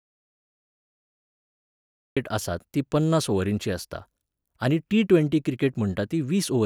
Cricket आसता ती पन्नास ओवरींची आसता. आनी टि ट्वेंटी क्रिकेट म्हणटा ती वीस